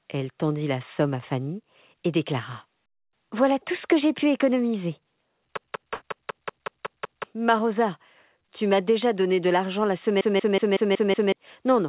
Elle tendit la somme à Fanny et déclara Voilà tout ce que j'ai pu économiser. Marosa, tu m'as déjà donné de l'argent la semaine Non, non,